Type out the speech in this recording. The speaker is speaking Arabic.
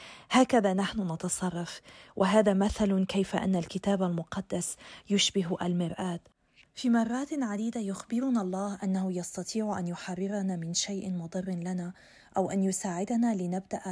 هكذا نحن نتصرف وهذا مثل كيف ان الكتاب المقدس يشبه المراه في مرات عديدة يخبرنا الله أنه يستطيع أن يحررنا من شيء مضر لنا أو أن يساعدنا لنبدأ